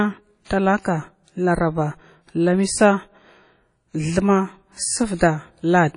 talaka, laraba, lamisa, thuma, subda, lad.